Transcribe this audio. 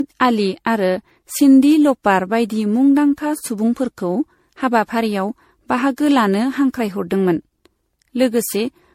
आली आरो सिन्डी लपार बायदि मुदांखा सुबुंफोरखौ हाबाफारियाव बाहागो लानो हांख्रायहरदोंमोन, लोगोसे